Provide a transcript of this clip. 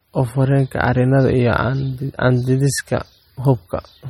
oof wareenka cariina, iyo candidiasiska xuubka.